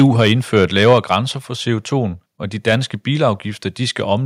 EU har indført lavere grænser for CO2'en, og de danske bilafgifter, de skal